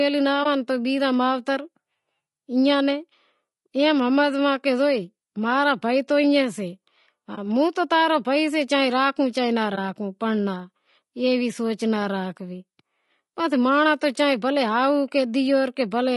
میلہی ناں آواں تو بیزاں مائتر ایئاں نیں ہمزاں تو زوئے ماں را بھائی سیں تو اے ایئں سے، ہوں تو تھاں رو بھائی سوں زاں راکھاں زاں ناں راکھاں ایوی سوچ ناں راکھو، بھلے مانڑاں چے اہئو کہے دیور کہے